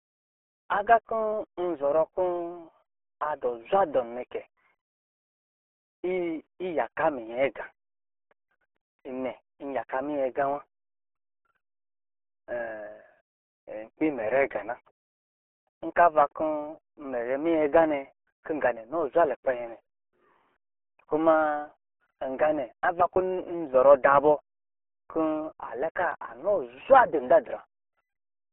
Aga kɔ nzɔrɔ kɔ adɔ zwa dɔn nɛkɛ iyaka miyɛ aga imɛ nyaka miyɛ aga wa nkpi mɛrɛ agɛ na nka iva kɔ nmɛrɛ minyɛ aga nɛ nɔ zwa likpɛyɛ mɛ kuma nga nɛ ava kɔ nzɔrɔ dabɔ kɔ anizwa di dadre